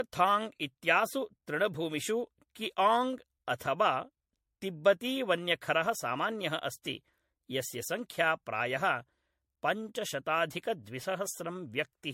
चाङ्गथाङ्ग् इत्यासु तृणभूमिषु किआङ्ग् अथवा तिब्बतीवन्यखरः सामान्यः अस्ति यस्य संख्या प्रायः पञ्चशताधिकद्विसहस्रं व्यक्तिः